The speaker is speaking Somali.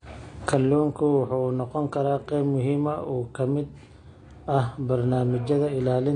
Kalluunku wuxuu noqon karaa qayb muhiim ah oo ka mid ah barnaamijyada ilaalinta